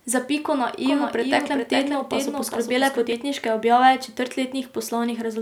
Za piko na i v preteklem tednu pa so poskrbele podjetniške objave četrtletnih poslovnih